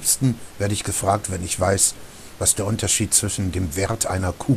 liebsten werde ich gefragt, wenn ich weiß, was der Unterschied zwischen dem Wert einer Kugel